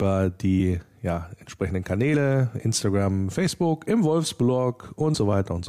die ja, entsprechenden Kanäle, Instagram, Facebook, im Wolfsblog und so weiter und so